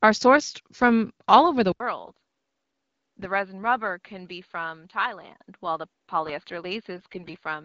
are sourced from all over the world. The resin rubber can be from Thailand, while the polyester laces can be from